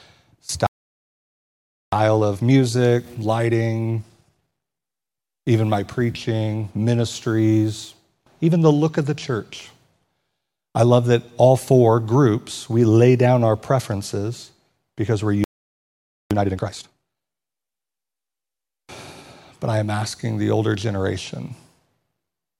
style of music, lighting, even my preaching, ministries, even the look of the church. I love that all four groups, we lay down our preferences because we're united in Christ. But I am asking the older generation